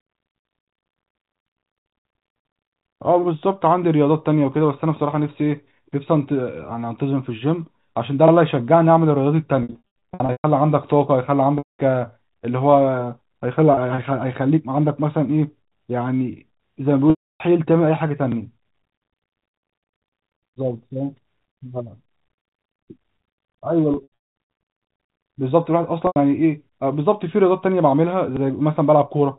اه بالظبط عندي رياضات تانية وكده بس انا بصراحة نفسي ايه نفسي انت... يعني انتظم في الجيم عشان ده اللي هيشجعني اعمل الرياضات التانية يعني هيخلي عندك طاقة هيخلي عندك آه، اللي هو آه، هيخلي هيخ- هيخليك عندك مثلا ايه يعني زي ما بيقولوا حيل تعمل اي حاجة تانية بالظبط فاهم؟ ايوه بالظبط الواحد اصلا يعني ايه آه، بالظبط في رياضات تانية بعملها زي مثلا بلعب كوره